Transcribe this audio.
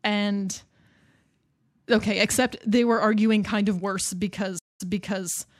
And okay, except they were arguing kind of worse because